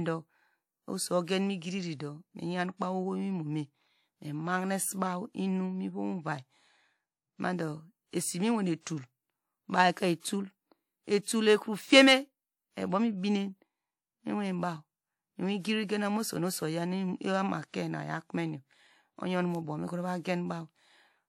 oso ogeme igiri do miyanke oyo mu imome, mi mahinese bao inum mu ovon vai, esi miwanete baw ekrotu, etiyeme, iyor inum nu mibinem me wibaw, oso oya ama kie nu oya kome oyomkome ubaw